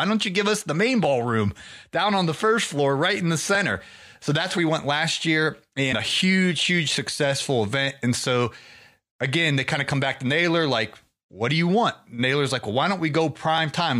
don't you give us the main ballroom down on the first floor, right in the center? So that's we went last year and a huge, huge successful event. And so again, they kind of come back to Naylor, like, what do you want? Naylor's like, well, why don't we go prime time,